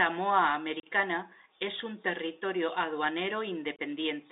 Samoa Americana es un territorio aduanero independiente.